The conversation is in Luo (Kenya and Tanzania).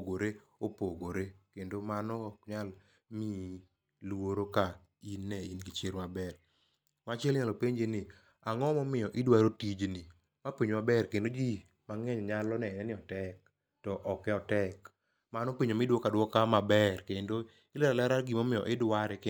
opogore opogore. Kendo mano ok nyal miyi luoro ka in ne in gi chir maber. Machielo inyalo penji ni - ang'o momiyo idwaro tij ni? Ma penjo maber kendo ji mang'eny nyalo nene ni otek to ok otek. Mano penjo miduoko aduoka maber. Kendo ilero alera gimomiyo idware